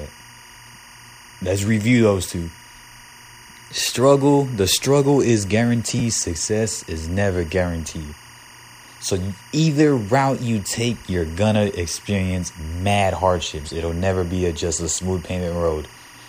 that. Let's review those two struggle, the struggle is guaranteed, success is never guaranteed. So either route you take, you're gonna experience mad hardships. It'll never be a, just a smooth payment road.